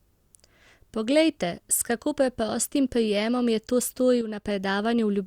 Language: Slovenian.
Poglejte, s kako preprostim prijemom je to storil na predavanju v